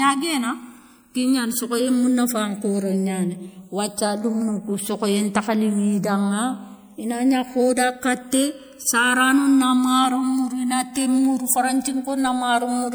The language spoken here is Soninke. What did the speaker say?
gnagué na. Ké gnani sokhoyé mounafa nkhoré gnani, wathia lémounou nkou sokhoyé ntakha liŋin daŋa, i na gna khoda katé sarano na maro mourou i na té mourou, faranthinko na maro mourou